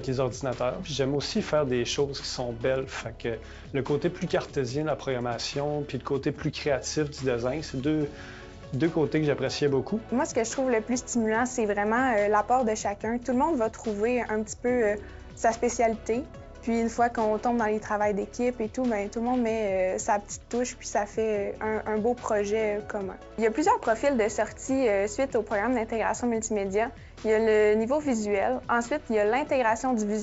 les ordinateurs. J'aime aussi faire des choses qui sont belles. Fait que le côté plus cartésien de la programmation, puis le côté plus créatif du design, c'est deux, deux côtés que j'appréciais beaucoup. Moi, ce que je trouve le plus stimulant, c'est vraiment euh, l'apport de chacun. Tout le monde va trouver un petit peu euh, sa spécialité. Puis une fois qu'on tombe dans les travails d'équipe et tout, ben, tout le monde met euh, sa petite touche, puis ça fait euh, un, beau projet euh, commun. Il y a plusieurs profils de sortie suite au programme d'intégration multimédia. Il y a le niveau visuel, ensuite il y a l'intégration du